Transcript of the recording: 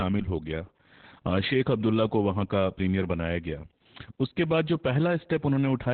शामिल हो गया शेख अब्दुल्ला को वहाँ का प्रीमियर बनाया गया उसके बाद जो पहला स्टेप उन्होंने उठाया